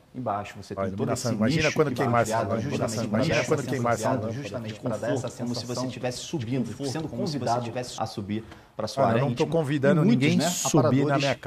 embaixo, você tem todo iluminação imagina quando que queimar foi criado lâmpada, justamente para dar essa sensação de conforto, como se você estivesse subindo, sendo convidado a subir para sua ah, área. Eu não estou convidando muitos, ninguém né, subir na minha